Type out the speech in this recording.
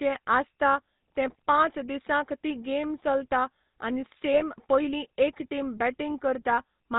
जे आसता तें पांच दिसांक ती गेम चलतां आनी सेम पयली एक टिम बेटींग करतां